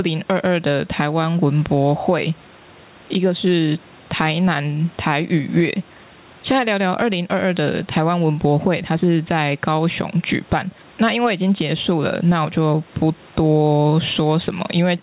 零二二的台湾文博会，一个是台南台语月。先来聊聊二零二二的台湾文博会，它是在高雄举办。那因为已经结束了，那我就不多说什么，因为